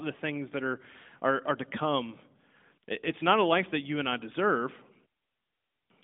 the things that are, are, are to come. It's not a life that you and I deserve,